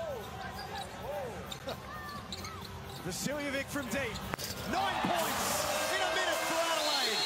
Vasiljevic from deep. Nine points in a minute for Adelaide.